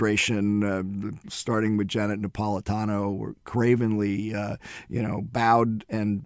administration, uh, starting with Janet Napolitano, were cravenly, uh, you know, bowed and